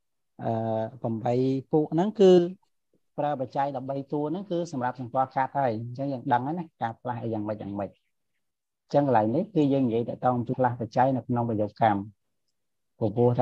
អឺ8ពួកហ្នឹងគឺប្រើបច្ច័យ13តួហ្នឹងគឺសម្រាប់សម្គាល់កាត់ហើយអញ្ចឹងយើងដឹងណាការផ្លាស់អីយ៉ាងម៉េចយ៉ាងម៉េចអញ្ចឹងកន្លែងនេះគឺយើងនិយាយតកតងពផ្លាស់បច្ច័យនៅក្នុងប្រយោគកម្មព្រោះថ